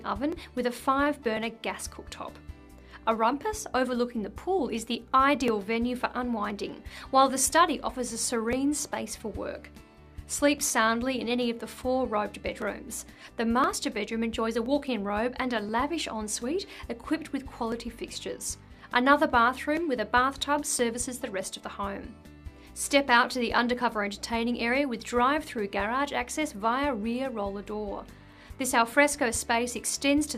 oven with a five-burner gas cooktop. A rumpus overlooking the pool is the ideal venue for unwinding, while the study offers a serene space for work. Sleep soundly in any of the four robed bedrooms. The master bedroom enjoys a walk in robe and a lavish ensuite equipped with quality fixtures. Another bathroom with a bathtub services the rest of the home. Step out to the undercover entertaining area with drive-through garage access via rear roller door. This alfresco space extends to